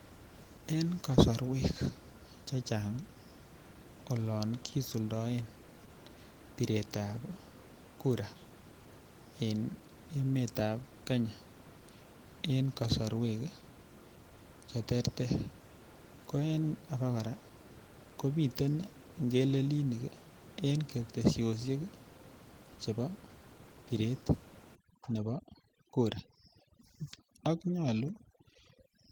Eng kasorwek che chang olon kisuldaen biret ap kura en emet ap Kenya eng kosorwek che ter ter ko en ake kora komiten ngelelinik en keteshoshek chebo biret nebo kura ak nyolu